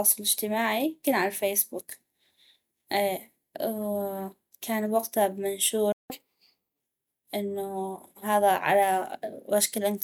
الاجتماعي يمكن عل فيسبوك اي وكان بوقتا بمنشور انو هذا على وشك